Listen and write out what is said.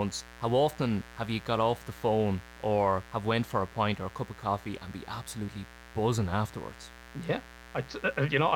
months, how often have you got off the phone or have went for a pint or a cup of coffee and be absolutely buzzing afterwards? Yeah, I, uh, you know, I